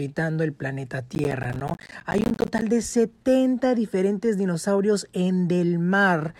habitando el planeta Tierra, ¿no? Hay un total de 70 diferentes dinosaurios en del mar